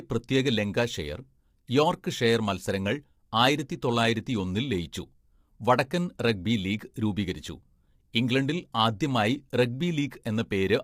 പ്രത്യേക Lancashire, Yorkshire മത്സരങ്ങൾ ആയിരത്തി തൊള്ളായിരത്തിയൊന്നിൽ ലയിച്ചു, വടക്കൻ റഗ്ബി ലീഗ് രൂപീകരിച്ചു, ഇംഗ്ലണ്ടിൽ ആദ്യമായി റഗ്ബി ലീഗ് എന്ന പേര്